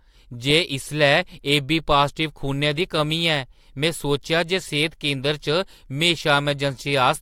आं जे इसलै एबी-पाजटिव खूनै दी कमी ऐ। में सोचेआ जे सेह्‌त केंदर च म्हेशा अमरजैंसी